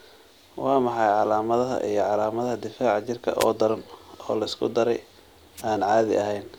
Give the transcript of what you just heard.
Waa maxay calaamadaha iyo calaamadaha difaaca jirka oo daran oo la isku daray, aan caadi ahayn?